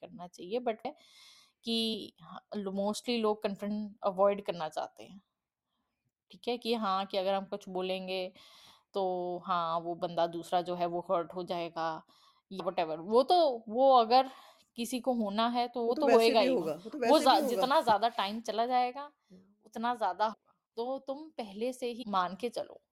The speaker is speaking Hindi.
करना चाहिए बट है कि मोस्टली लोग कन्फ्रंटेशन अवॉइड करना चाहते हैं ठीक है कि हाँ कि अगर हम कुछ बोलेंगे तो हाँ वो बंदा दूसरा जो है वो हर्ट हो जाएगा वट एवर वो तो वो अगर किसी को होना है तो वो, तो, तो होएगा ही होगा वो, तो वो जा, जितना ज्यादा टाइम चला जाएगा हम्म। उतना ज्यादा होगा तो तुम पहले से मान के चलो